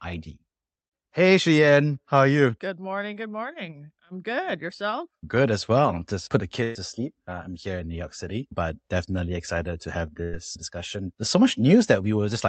Hey, Shiyan. How are you? Good morning. Good morning. I'm good. Yourself? Good as well. Just put the kids to sleep. Uh, I'm here in New York City, but definitely excited to have this discussion. There's so much news that we were just